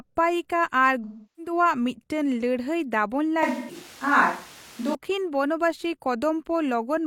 ᱟᱯᱯᱟᱭᱤᱠᱟ ᱟᱨ ᱜᱳᱵᱤᱱᱫᱚᱣᱟᱜ ᱢᱤᱫᱴᱟᱝ ᱞᱟᱹᱲᱦᱟᱭ ᱫᱟᱵᱚᱱ ᱞᱟᱹᱜᱤᱫ ᱟᱨ ᱫᱚᱠᱷᱤᱱ ᱵᱚᱱᱚᱵᱟᱥᱤ ᱠᱚᱫᱚᱢᱵᱚ ᱠᱚ ᱞᱚᱜᱚᱱ